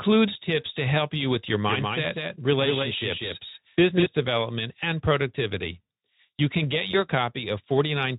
includes tips to help you with your mindset, relationships, business development, and productivity. You can get your copy of 49